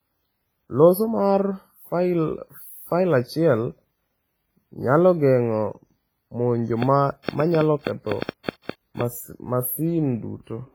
Loso mar fail achiel nyalo geng’o monjo ma nyalo ketho masin duto.